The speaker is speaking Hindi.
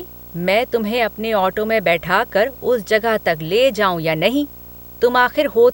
मैं तुम्हें अपने ऑटो में बैठाकर उस जगह तक ले जाऊँ या नहीं। तुम आख़िर होते